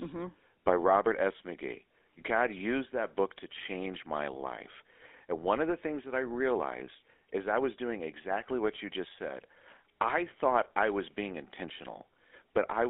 mm-hmm. by Robert S. McGee. God used that book to change my life. And one of the things that I realized is I was doing exactly what you just said. I thought I was being intentional but I